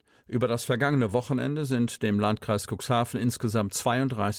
Über das vergangene Wochenende sind dem Landkreis Cuxhaven insgesamt 32